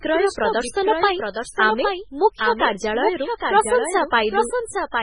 ଉତ୍କୃଷ୍ଟ ବିକ୍ରୟ ପ୍ରଦର୍ଶନ ପାଇଁ ଆମେ ମୁଖ୍ୟ କାର୍ଯ୍ୟାଳୟରୁ ପ୍ରଶଂସା ପାଇଲୁ।